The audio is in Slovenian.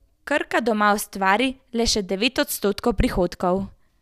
Krka doma ustvari le še devet odstotkov prihodkov.